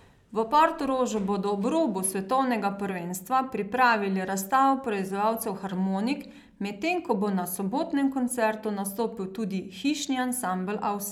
V Portorožu bodo ob robu svetovnega prvenstva pripravili razstavo proizvajalcev harmonik, medtem ko bo na sobotnem koncertu nastopil tudi Hišni ansambel